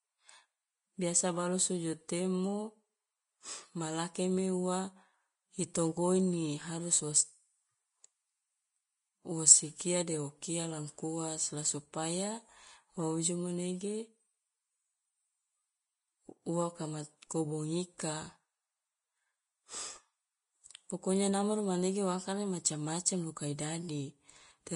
Biasa balusu jo temo, ma lakeme ua i togoini, harus wos- wosi kia de o kia langkuas la supaya wa ojomo nege ua kama kobongika pokonya namoro manege wa akana macam macam loka i dadi,